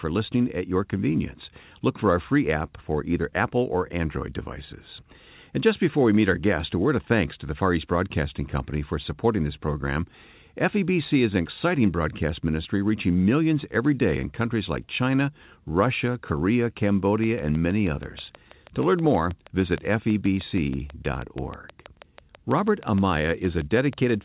for listening at your convenience. Look for our free app for either Apple or Android devices. And just before we meet our guest, a word of thanks to the Far East Broadcasting Company for supporting this program. FEBC is an exciting broadcast ministry reaching millions every day in countries like China, Russia, Korea, Cambodia, and many others. To learn more, visit febc.org. Robert Amaya is a dedicated family